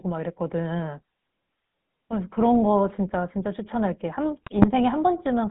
막 이랬거든. 그래서 그런 거 진짜, 진짜 추천할게. 한, 인생에 한 번쯤은